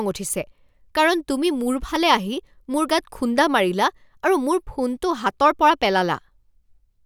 উঠিছে কাৰণ তুমি মোৰ ফালে আহি মোৰ গাত খুণ্ডা মাৰিলা আৰু মোৰ ফোনটো হাতৰ পৰা পেলালা।